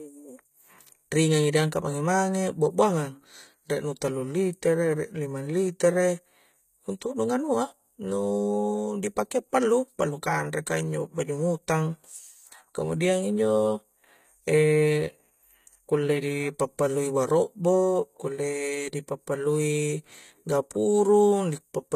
ringangi di angka mange-mange bua-buangang riek nu tallu litere riek limang litere untu' nu nganua nu di pakea pallu pallu kanre ka injo bajang utang kemudiang injo kulle di pa'pallui barobbo kulle di pappalui gapurung di pappallui